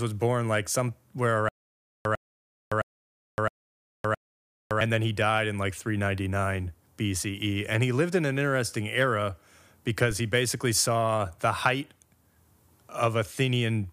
was born like somewhere around and then he died in like three ninety nine BCE, and he lived in an interesting era because he basically saw the height of Athenian